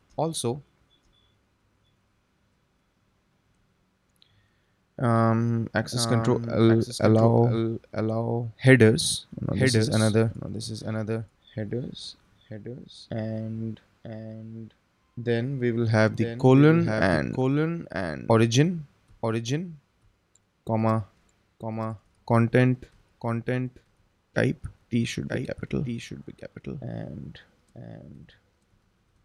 also um, access control allow headers you know, this is another headers and then we will have the colon and origin comma content type t should be capital and